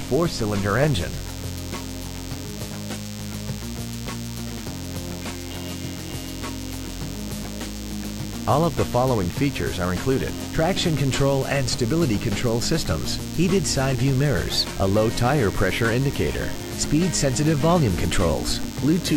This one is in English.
four-cylinder engine. All of the following features are included. Traction control and stability control systems, heated side view mirrors, a low tire pressure indicator, speed-sensitive volume controls, Bluetooth